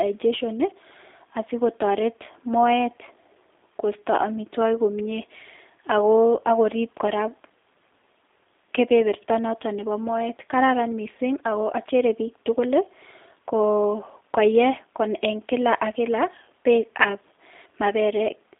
digestion ii asikotoret moet kosto omitwogik komie ak korib koraa kebeberta noton nebo moet , kararan missing' ako ochere bik tugul koyee en kila ak kila bekab maberek